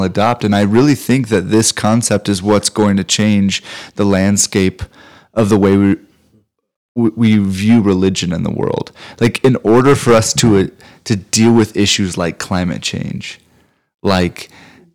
adopt and i really think that this concept is what's going to change the landscape of the way we we view religion in the world like in order for us to uh, to deal with issues like climate change like